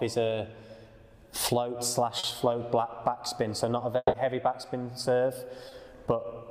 is a float slash float black backspin. So not a very heavy backspin serve, but